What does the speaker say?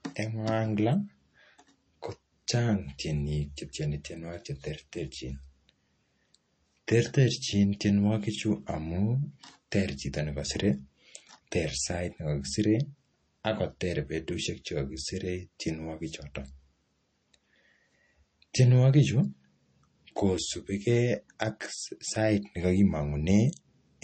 en ohangla ko chaang tyeniik chetyeni tyenwogik cheterterchiin, terterchiin tyenwogiik chu amuun teer chito negosire, teer saait negogisireen ak koteer betushek chegogisireen tyenwogik choton. Tyenwogiik chu kosubegee ak saait negagimonguneen